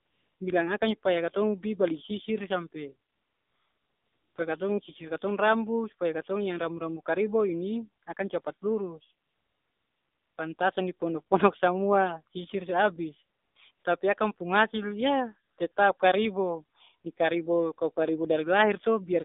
bilang akang supaya katong pi bali sisir sampe, supaya katong sisir katong rambu, supaya katong yang rambu-rambu karibo ini akang capat lurus. Pantasan di pondok-pondok samua sisir su abis. Tapi akang pung hasil, yah tetap karibo. Ni karibo kalo karibo dari lahir to, biar